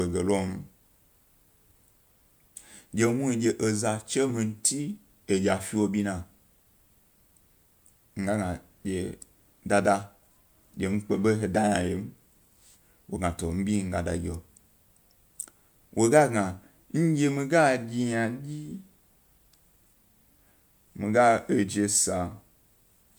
gel on, dye nuhni eza cha miti. Ejni few o ḃina miga gna dada mi kpe ḃo he da yna yem, wo gna to mi bi mi ga da gi he. Wo ga gna ndye mi ga dyi ynadyi mi eje sa